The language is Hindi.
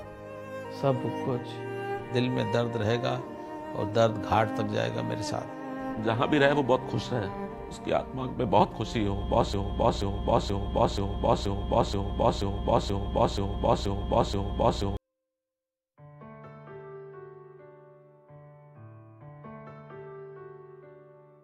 सब कुछ दिल में दर्द रहेगा और दर्द घाट तक जाएगा मेरे साथ जहाँ भी रहे वो बहुत खुश रहे उसकी आत्मा में बहुत खुशी हो बहुत